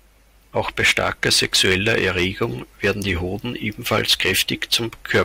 Auch bei starker sexueller Erregung werden die Hoden ebenfalls kräftig zum